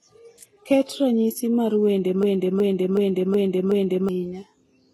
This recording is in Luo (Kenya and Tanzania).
Ket ranyisi mar wende ma ahinya